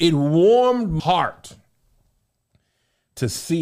it warmed my heart to see